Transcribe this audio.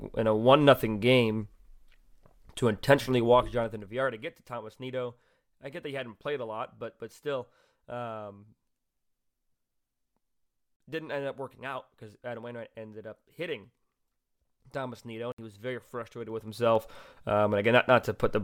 in a one nothing game to intentionally walk Jonathan Villar to get to Thomas Nido. I get that he hadn't played a lot, but but still um, didn't end up working out because Adam Wainwright ended up hitting Thomas Nido, and he was very frustrated with himself. Um, and again, not, not to put the